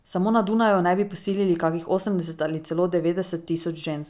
Samo na Dunaju naj bi posilili kakih osemdeset ali celo devetdeset tisoč žensk.